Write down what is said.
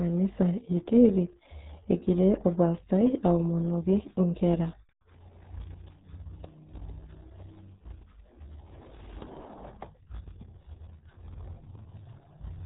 kanisa etiiki, egira orpaastai aomoniki inkera.